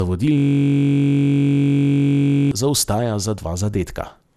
vodilnim zaostaja za dva zadetka.